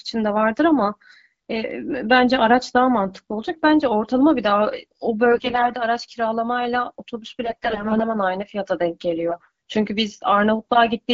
için de vardır ama e, bence araç daha mantıklı olacak. Bence ortalama bir daha o bölgelerde araç kiralamayla otobüs biletleri hemen hemen aynı fiyata denk geliyor. Çünkü biz Arnavutluğa